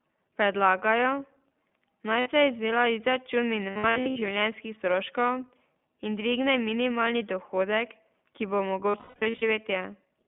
Predlagajo, naj se izdela izračun minimalnih življenjskih stroškov in dvigne minimalni dohodek, ki bo omogočal preživetje.